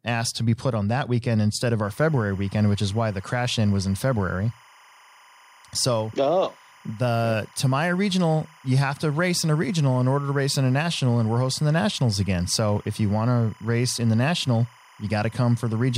asked to be put on that weekend instead of our February weekend, which is why the crash in was in February. So oh. the Tamiya regional, you have to race in a regional in order to race in a national, and we're hosting the nationals again. So if you want to race in the national, you got to come for the